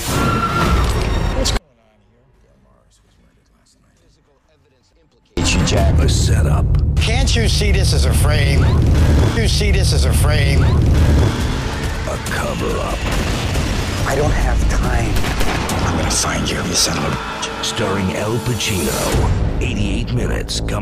What's implicates you, Jack. A setup. Can't you see this as a frame? A cover-up. I don't have time. I'm gonna find you, you son of a... Starring Al Pacino, minutes coming